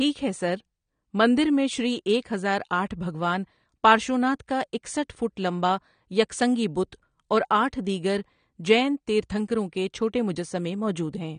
ٹھیک ہے، سر؟ مندر میں شری ایک ہزار آٹھ بھگوان پارشوناتھ کا اکسٹھ فٹ لمبا یک سنگی بت اور آٹھ دیگر جین تیرتھنکروں کے چھوٹے مجسمے موجود ہیں۔